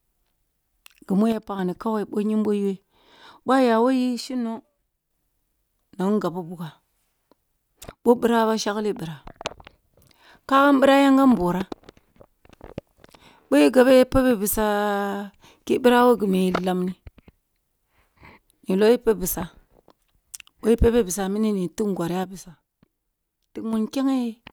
Gumu ya pakni kawai boh nyin boy awe boh aya who yi shindong na ngabbuga boh birah ba shagle bira wa. Kagan bira yankam bora boh igabe pabbe bizah ki birah wob gimi yi lamni ni loghe pebh bizah boh ipabe bizah mini n iyi tigh ngori a bizah tigh mun kenghe ye